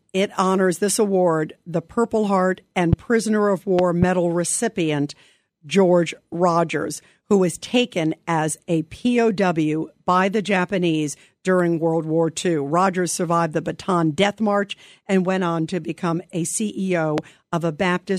it honors this award, the Purple Heart and Prisoner of War Medal recipient, George Rogers who was taken as a POW by the Japanese during World War II. Rogers survived the Bataan Death March and went on to become a CEO of a Baptist